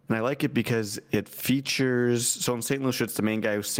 And I like it because it features. So in St. Lucia, it's the main guy who